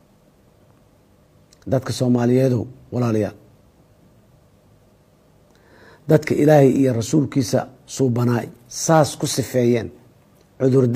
dadka soomaaliyeedow walaalayaal dadka ilaahay iyo rasuulkiisa suubanaay saas ku sifeeyeen cudurdaar